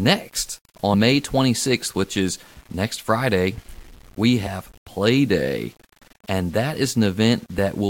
Next, on May 26th, which is next Friday, we have Play Day and that is an event that will